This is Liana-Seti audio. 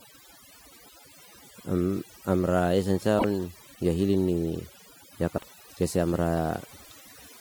am amra hesan sa maun ya hilin i kesamra